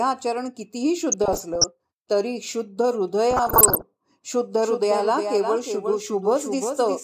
आचरण कितीही शुद्ध असलं तरी शुद्ध हृदय हवं शुद्ध हृदयाला केवळ शुद्ध शुभच दिसतं